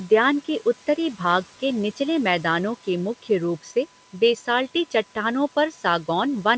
उद्यान के उत्तरी भाग के निचले मैदानों में मुख्य रूप से बेसाल्टी चट्टानों पर सागौन वन